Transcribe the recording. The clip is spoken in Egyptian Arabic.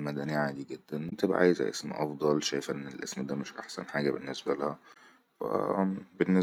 المدني عادي جدن بتبا عايزة اسم أفضل شايفه أن الاسم دا مش احسن حاجه بنسبالها ف